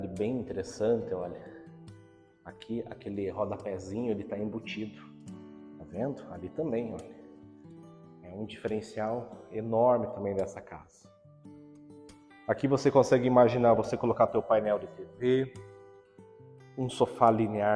bem interessante, olha. Aqui, aquele rodapézinho, ele tá embutido. Tá vendo? Ali também, olha. É um diferencial enorme também dessa casa. Aqui você consegue imaginar você colocar teu painel de TV, um sofá linear